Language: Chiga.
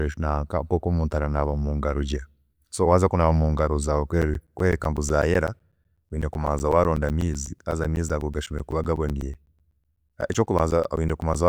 gye oku omuntu arabaasa kunaaba mungaro gye, so waza kinaaba mungaro zaawe okareeba ngu zayera, ekyokubanza kya byoona oyine kubanza waronda amaizi haza amaizi ago gashemeriire kuba gaboniire, ekyokubanza oyine kubanza